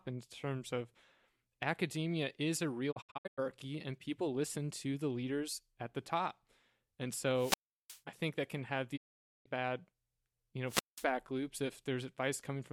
in terms of academia is a real hierarchy and people listen to the leaders at the top. And so I think that can have these bad, you know, feedback loops if there's advice coming from